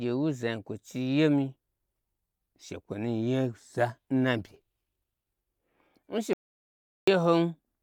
gye wu zanyi kwodii yemi shekwo nu yeza n na byin shekwo ye hom